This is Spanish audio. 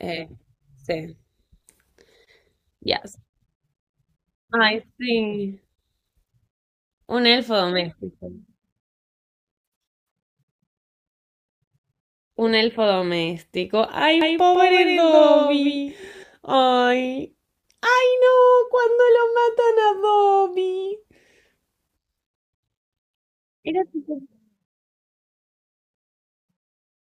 eh, sí, yes. Ay, sí. Un elfo doméstico. Un elfo doméstico. Ay, pobre Dobby. Ay. Ay, no, cuando lo matan a Dobby. Era súper